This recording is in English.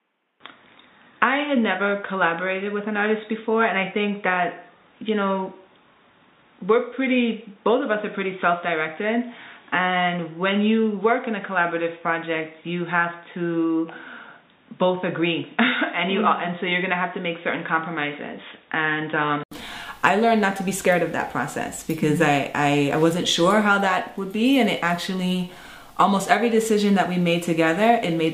I had never collaborated with an artist before, and I think that you know we're pretty, both of us are pretty self-directed. And when you work in a collaborative project, you have to both agree, and you mm-hmm. and so you're gonna have to make certain compromises. And um, I learned not to be scared of that process because mm-hmm. I, I, I wasn't sure how that would be, and it actually almost every decision that we made together, it made